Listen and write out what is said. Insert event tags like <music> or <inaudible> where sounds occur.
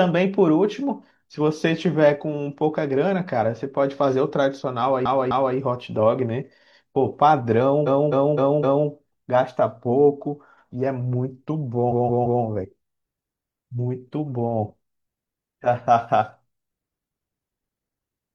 também por último, se você tiver com pouca grana, cara, você pode fazer o tradicional aí hot dog, né? Pô, padrão, gasta pouco e é muito bom, velho. Muito bom. <laughs>